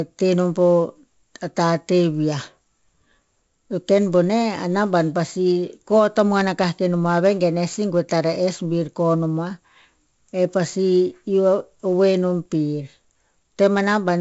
tenon pa tateh viah. O ken boneh anaban pasi koh tamuan aka ke nomoa, vengen eh si goe ta re'es bir koh nomoa. Eh pasi iuh ovoe non pir. Tem anaban